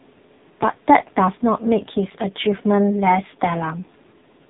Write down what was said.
but that does not make his achievements less stellar